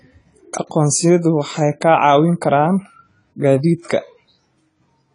Aqoonsiyadu waxay kaa caawin karaan gaadiidka.